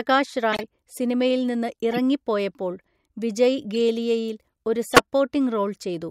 പ്രകാശ് റായ് സിനിമയിൽ നിന്ന് ഇറങ്ങിപ്പോയപ്പോൾ വിജയ് ഗേലിയയിൽ ഒരു സപ്പോർട്ടിംഗ് റോൾ ചെയ്തു.